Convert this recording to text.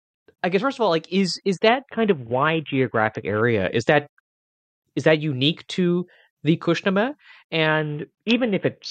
I guess first of all, like, is is that kind of wide geographic area? Is that is that unique to the Kushnameh? And even if it's